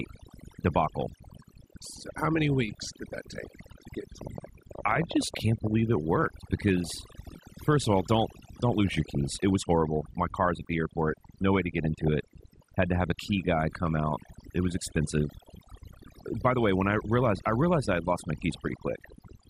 debacle. So how many weeks did that take to get to you? I just can't believe it worked because first of all, don't don't lose your keys. It was horrible. My car's at the airport. No way to get into it. Had to have a key guy come out. It was expensive. By the way, when I realized I realized I had lost my keys pretty quick.